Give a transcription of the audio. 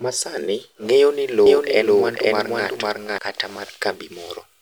ma sani ng'eyo ni lowo en mwandu mar ng’ato kata mar kambi moro